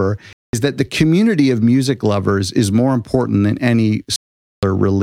is that the community of music lovers is more important than any singular